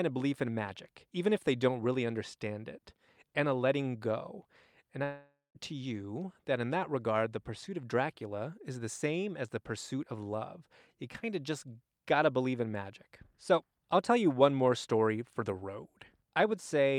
of belief in magic, even if they don't really understand it, and a letting go. And to you that in that regard, the pursuit of Dracula is the same as the pursuit of love. You kind of just gotta believe in magic. So I'll tell you one more story for the road. I would say